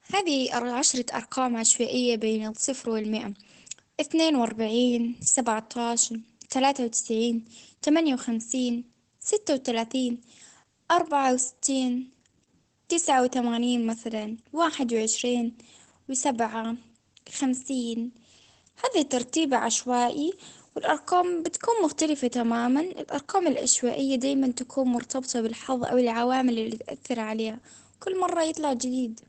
هذه عشرة أرقام عشوائية بين الصفر والمئة، إثنين وأربعين، سبعة عشر ،ثلاثة وتسعين، ثمانية وخمسين، ستة وثلاثين، أربعة وستين، تسعة وثمانين مثلا، واحد وعشرين، وسبعة خمسينن هذا الترتيب عشوائي، والأرقام بتكون مختلفة تماما، الأرقام العشوائية دايما تكون مرتبطة بالحظ، أو العوامل اللي بتأثر عليها، كل مرة يطلع جديد.